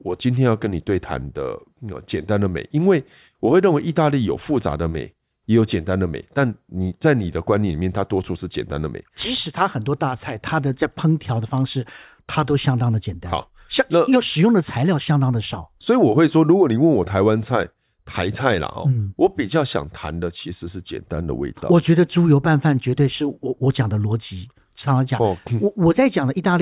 我今天要跟你对谈的。有简单的美，因为我会认为意大利有复杂的美，也有简单的美。但你在你的观念里面，它多数是简单的美。即使它很多大菜，它的在烹调的方式，它都相当的简单。好，那要使用的材料相当的少。所以我会说，如果你问我台湾菜、台菜了哦，我比较想谈的其实是简单的味道。我觉得猪油拌饭绝对是我我讲的逻辑。常常讲，我我在讲的意大